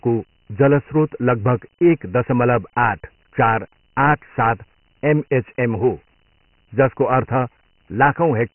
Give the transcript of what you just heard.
जल स्रोत लगभग एक दसमलव आठ, चार, आठ, सात एमएचएम हो जसको अर्थ लाखौँ